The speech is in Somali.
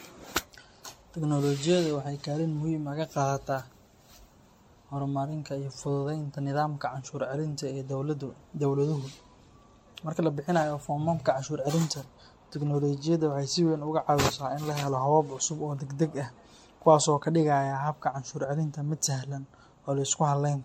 Teknolojiyadda waxay kaalin muhiim ah ka qaadataa horumarinta iyo fududeynta nidaamka canshuur celinta ee dowladuhu. Marka la bixinayo foomamka canshuur celinta, teknoolojiyadda waxay si weyn uga caawisaa in la helo habab cusub oo degdeg ah, kuwaas oo ka dhigaya habka canshuur celinta mid sahlan oo la isku halleyn